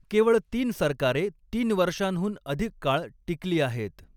केवळ तीन सरकारे तीन वर्षांहून अधिक काळ टिकली आहेत.